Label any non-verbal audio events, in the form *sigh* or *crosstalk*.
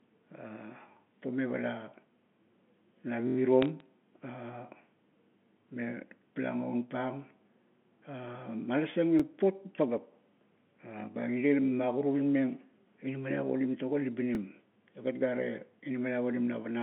*hesitation* pame pala navirom *hesitation* me pala ngon pang *hesitation* malaseng meng papot pagap. Ga mirie la maguruvin meng inaminiap onim toge libinam, lagat gare inaminiap onim navanap.